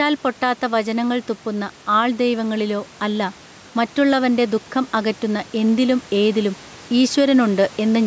പൊട്ടാത്ത വചനങ്ങൾ തുപ്പുന്ന ആൾ ദൈവങ്ങളിലോ അല്ല മറ്റുള്ളവൻറെ ദുഃഖം അകറ്റുന്ന എന്തിലും ഏതിലും ഈശ്വരനുണ്ട് എന്ന്